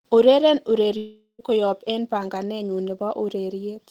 ureren ureryosyek koyop en paanganenyun nepo ureryet